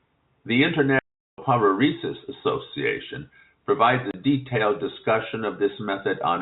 The International Paruresis Association provides a detailed discussion of this method on